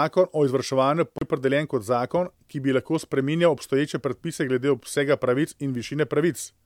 zakon o izvrševanju ni opredeljen kot zakon, ki bi lahko spreminjal obstoječe predpise glede obsega pravic in višine pravic.